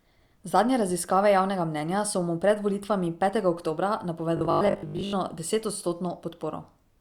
Zadnje raziskave javnega mnenja so mu pred volitvami petega oktobra napovedovale približno desetodstotno podporo.